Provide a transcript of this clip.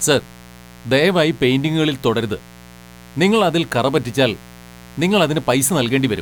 Sir, ദയവായി പെയിന്റിങ്ങുകൾ തൊടരുത്! നിങ്ങൾ അതിൽ കറ പറ്റിച്ചാൽ നിങ്ങൾ അതിന് പൈസ നൽകേണ്ടി വരും.